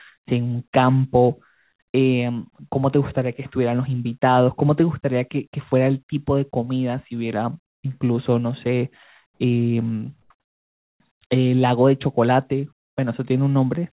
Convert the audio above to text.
si en un campo, eh, cómo te gustaría que estuvieran los invitados, cómo te gustaría que, que fuera el tipo de comida, si hubiera incluso, no sé, em, eh, lago de chocolate, bueno, eso tiene un nombre,